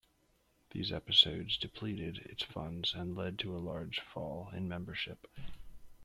These episodes depleted its funds and led to a large fall in membership.